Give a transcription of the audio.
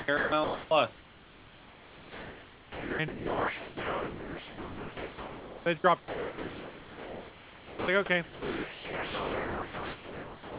Paramount Plus. That's fair. And Randy Marsh is now in the nursing home like his father was. They dropped like a 30 second trailer. And I was like, okay,